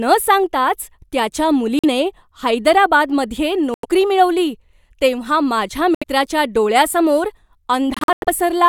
सांगताच त्याच्या मुलीने हैदराबादमध्ये नोकरी मिळवली तेव्हा माझ्या मित्राच्या डोळ्यासमोर अंधार पसरला.